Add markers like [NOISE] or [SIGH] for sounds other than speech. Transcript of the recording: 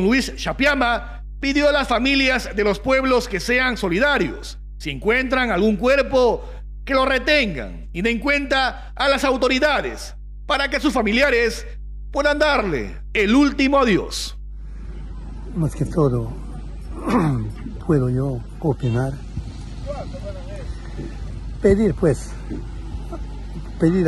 Luis Chapiama pidió a las familias de los pueblos que sean solidarios. Si encuentran algún cuerpo, que lo retengan y den cuenta a las autoridades para que sus familiares puedan darle el último adiós. Más que todo, [CLEARS THROAT] puedo yo opinar pedir pues, pedir